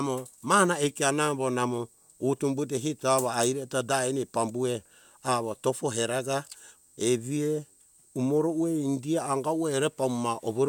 amo maha na ai kiana avombo utu humbuto haire eto da eni ai pambue awo tofo heraka eviea, umoro ue india unga ue ere pambuma